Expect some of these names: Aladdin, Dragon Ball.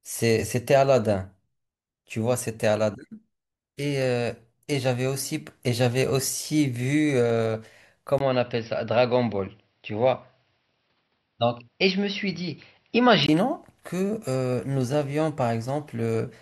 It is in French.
C'est, c'était Aladdin. Tu vois, c'était Aladdin. Et euh, et j'avais aussi et j'avais aussi vu euh, comment on appelle ça, Dragon Ball. Tu vois. Donc, et je me suis dit, imaginons que euh, nous avions par exemple euh,